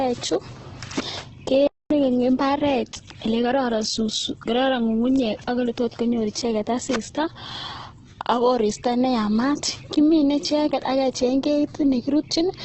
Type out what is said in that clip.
ke mbaret ole kororon ng'ung'unyek ak ole tot konyor icheget asista ak koristo neyamat. Kimine icheget ak kecheng ketit nekirutyin